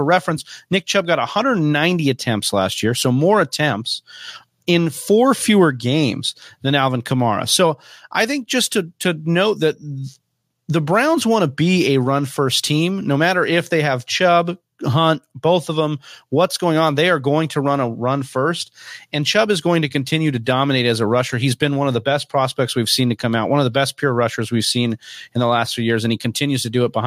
reference, Nick Chubb got 190 attempts last year, so more attempts in four fewer games than Alvin Kamara. So I think just to to note that the Browns want to be a run first team, no matter if they have Chubb, Hunt, both of them, what's going on? They are going to run a run first. And Chubb is going to continue to dominate as a rusher. He's been one of the best prospects we've seen to come out, one of the best pure rushers we've seen in the last few years. And he continues to do it behind